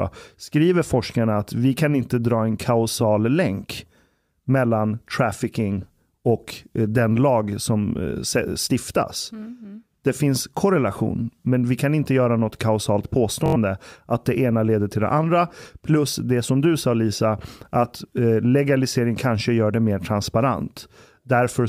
då, skriver forskarna att vi kan inte dra en kausal länk mellan trafficking och eh, den lag som eh, stiftas. Mm. Det finns korrelation, men vi kan inte göra något kausalt påstående att det ena leder till det andra. Plus det som du sa Lisa, att eh, legalisering kanske gör det mer transparent. Därför